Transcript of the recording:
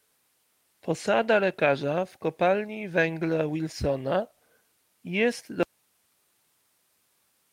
"Posada lekarza w kopalni węgla Wilsona jest do